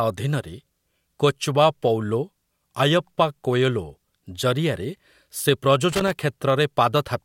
ଅଧୀନରେ, 'Kochavva Paulo Ayyappa Coelho' ଜରିଆରେ ସେ ପ୍ରଯୋଜନା କ୍ଷେତ୍ରରେ ପାଦ